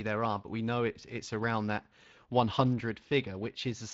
there are, but we know it's it's around that 100 figure, which is a